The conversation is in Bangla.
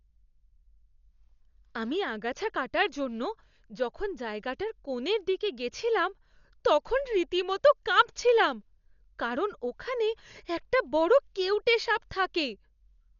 আমি আগাছা কাটার জন্য যখন জায়গাটার কোণের দিকে গেছিলাম, তখন রীতিমত কাঁপছিলাম কারণ ওখানে একটা বড় কেউটে সাপ থাকে।